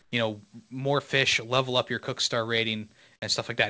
you know more fish, level up your cook star rating and stuff like that.